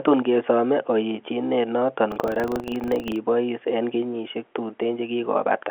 Tatun kesome oyechinet-Noton kora ko kit nikibois en kenyisiek tuten chekikobata.